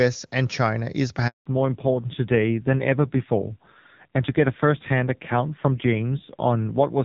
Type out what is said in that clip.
US and China is perhaps more important today than ever before. And to get a first hand account from James on what was